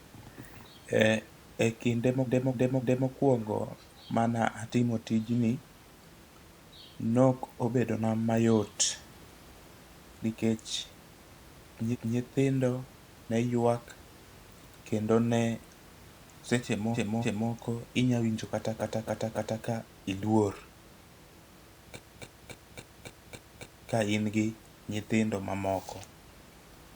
E kinde mokwongo mana timo tijni nok obedo na mayot nikech nyithindo ne ywak kendo, ne seche moko inya winjo kata ka iluor ka in gi nyithindo mamoko.